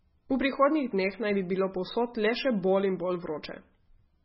V prihodnjih dneh naj bi bilo povsod le še bolj in bolj vroče.